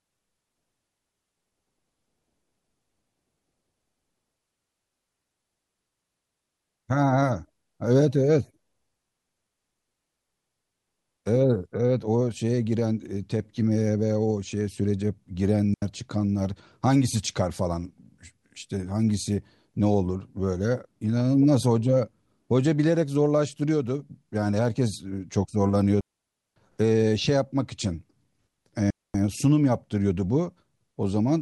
Ha ha. Evet evet. Evet, evet o şeye giren e, tepkimeye ve o şeye sürece girenler çıkanlar hangisi çıkar falan işte hangisi ne olur böyle inanılmaz hoca hoca bilerek zorlaştırıyordu yani herkes e, çok zorlanıyordu E, şey yapmak için ee, sunum yaptırıyordu bu. O zaman